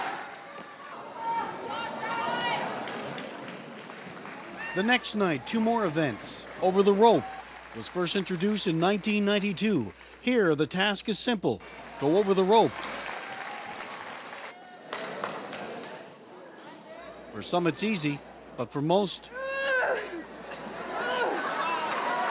The next night, two more events. Over the rope was first introduced in 1992. Here, the task is simple go over the rope. For some, it's easy, but for most,